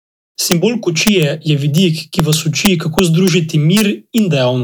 Simbol kočije je vidik, ki vas uči, kako združiti mir in